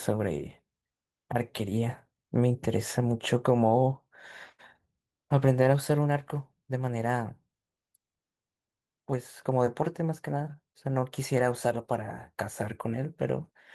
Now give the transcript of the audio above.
sobre arquería. Me interesa mucho cómo aprender a usar un arco de manera, pues, como deporte más que nada. O sea, no quisiera usarlo para cazar con él, pero